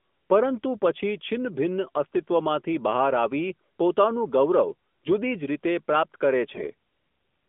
પરંતુ પછી છિન્નભિન્ન અસ્તિત્વમાંથી બહાર આવી, પોતાનું ગૌરવ જુદી જ રીતે પ્રાપ્ત કરે છે.